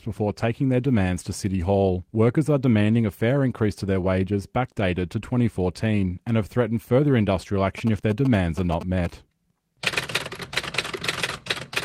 before taking their demands to City Hall. Workers are demanding a fair increase to their wages backdated to 2014 and have threatened further industrial action if their demands are not met.